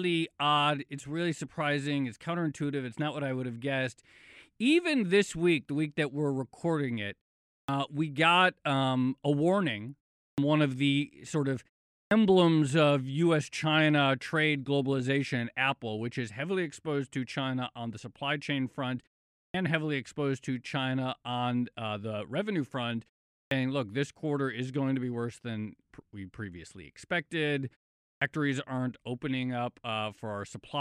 odd. It's really surprising. It's counterintuitive. It's not what I would have guessed. Even this week, the week that we're recording it, uh, we got um, a warning from one of the sort of emblems of U.S. China trade globalization, Apple, which is heavily exposed to China on the supply chain front and heavily exposed to China on uh, the revenue front, saying, look, this quarter is going to be worse than pr- we previously expected. Factories aren't opening up uh, for our